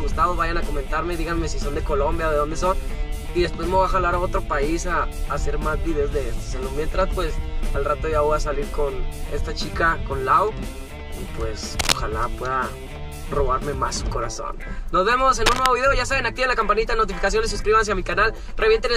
gustado. Vayan a comentarme, díganme si son de Colombia, de dónde son. Y después me voy a jalar a otro país a, hacer más videos de estos. mientras, pues al rato ya voy a salir con esta chica, con Lau. Y pues ojalá pueda robarme más su corazón. Nos vemos en un nuevo video. Ya saben, activen la campanita de notificaciones, suscríbanse a mi canal, revienten